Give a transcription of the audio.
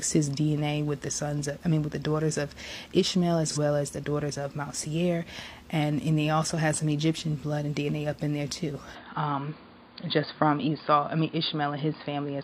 his DNA with the sons of, I mean, with the daughters of Ishmael as well as the daughters of Mount Seir, and and they also had some Egyptian blood and DNA up in there too. Um, just from Esau, I mean, Ishmael and his family as